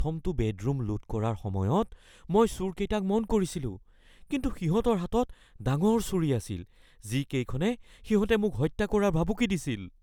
প্ৰথমটো বেডৰুম লুট কৰাৰ সময়ত মই চোৰকেইটাক মন কৰিছিলোঁ, কিন্তু সিহঁতৰ হাতত ডাঙৰ ছুৰী আছিল যিকেইখনে সিহঁতে মোক হত্যা কৰাৰ ভাবুকি দিছিল। (নাগৰিক)